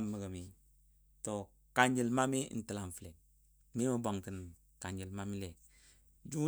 məgəmmii to kanjəl mami n təlamm fəlen mi mə bwangtən kanjil mami le